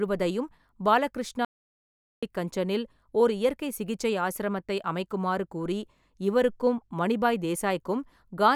முழுவதையும் பாலகிருஷ்ணா உருளிக் கஞ்சனில் ஓர் இயற்கைச் சிகிச்சை ஆசிரமத்தை அமைக்குமாறு கூறி இவருக்கும் மணிபாய் தேசாய்க்கும்